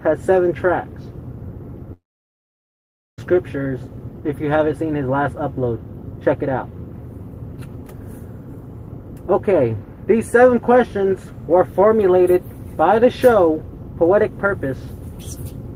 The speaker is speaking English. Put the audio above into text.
has seven tracks. Scriptures. If you haven't seen his last upload, check it out. Okay, these seven questions were formulated by the show poetic purpose,